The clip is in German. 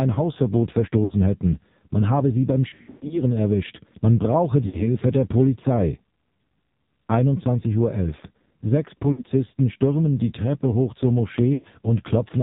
ein Hausverbot verstoßen hätten. Man habe sie beim Spionieren erwischt. Man brauche die Hilfe der Polizei. 21.11 Uhr. Sechs Polizisten stürmen die Treppe hoch zur Moschee und klopfen